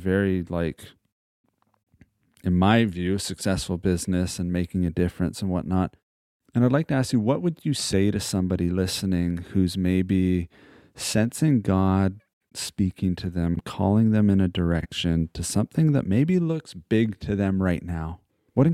very, like, in my view, successful business and making a difference and whatnot. And I'd like to ask you, what would you say to somebody listening who's maybe sensing God speaking to them, calling them in a direction to something that maybe looks big to them right now? What